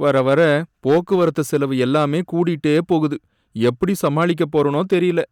வர வர போக்குவரத்து செலவு எல்லாம் கூடிட்டே போகுது, எப்படி சமாளிக்கப் போறேனோ தெரியல.